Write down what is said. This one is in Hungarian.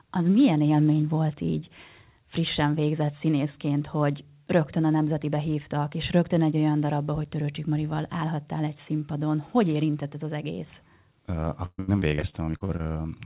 az milyen élmény volt így frissen végzett színészként, hogy rögtön a Nemzetibe hívtak, és rögtön egy olyan darabba, hogy Törőcsik Marival állhattál egy színpadon. Hogy érintett ez az egész? Akkor még nem végeztem, amikor,